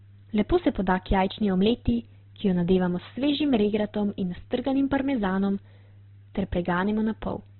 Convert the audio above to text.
Lepo se poda k jajčni omleti, ki jo nadevamo s svežim regratom in nastrganim parmezanom ter preganemo na pol.